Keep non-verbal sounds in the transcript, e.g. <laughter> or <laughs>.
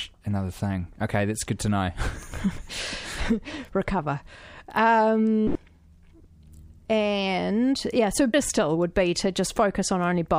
another thing. Okay, that's good to know. <laughs> Recover. Um, and yeah, so better still would be to just focus on only